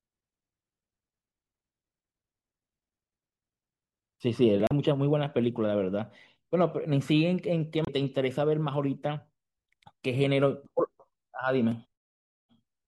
Sí, sí, él muchas muy buenas películas, la verdad. Bueno, pero en sí, ¿en, en qué te interesa ver más ahorita? ¿Qué género? por- ajá, dime.